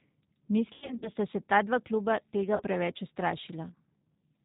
Mislim, da sta se ta dva kluba tega preveč ustrašila.